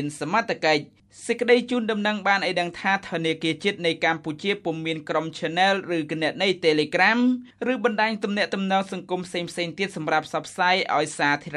នសមត្ថកិច្ចសេចក្តីជូនដំណឹងបានឲ្យដឹងថាធនាគារជាតិនៃកម្ពុជាពុំមានក្រុម Channel ឬគណនី Telegram ឬបណ្ដាញទំនាក់ទំនងសង្គមផ្សេងៗទៀតសម្រាប់ផ្សព្វផ្សាយឲ្យសាធារ